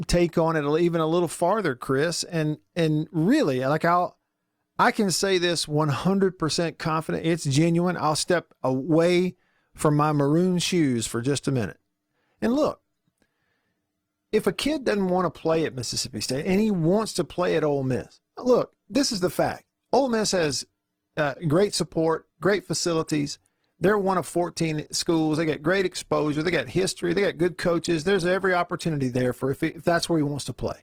take on it even a little farther, Chris, and and really like I'll. I can say this 100% confident. It's genuine. I'll step away from my maroon shoes for just a minute. And look, if a kid doesn't want to play at Mississippi State and he wants to play at Ole Miss, look, this is the fact. Ole Miss has uh, great support, great facilities. They're one of 14 schools. They get great exposure. They got history. They got good coaches. There's every opportunity there for if, if that's where he wants to play.